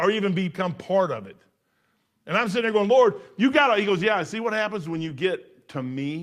or even become part of it. And I'm sitting there going, Lord, you got to. He goes, Yeah, see what happens when you get to me